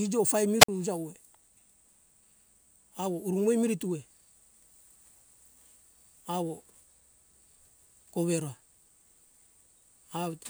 iji ofai miru uja uwe awo urumo mire tuwe awo kowero awito